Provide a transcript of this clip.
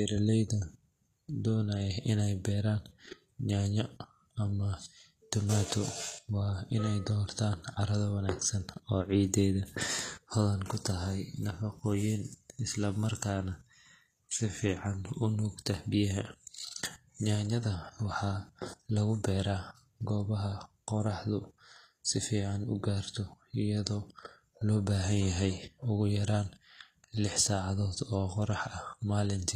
Beeraleyda doonaya inay beeraan yaanyo ama tomato waa inay doortaan carrada wanaagsan oo ciiddeedu hodan ku tahay nafaqooyinka islamarkaana si fiican u nuugta biyaha. Yaanyada waxaa lagu beeraa goobaha qorraxdu si fiican u gaarto, iyadoo loo baahan yahay ugu yaraan lix saacadood oo qorrax ah maalintii.